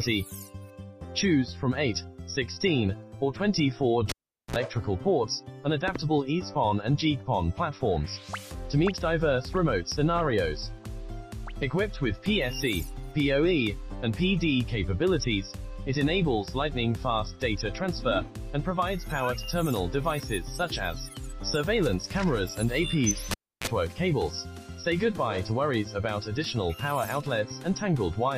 Choose from 8, 16, or 24 electrical ports and adaptable EPON and GPON platforms to meet diverse remote scenarios. Equipped with PSE, PoE, and PD capabilities, it enables lightning-fast data transfer and provides power to terminal devices such as surveillance cameras and APs network cables. Say goodbye to worries about additional power outlets and tangled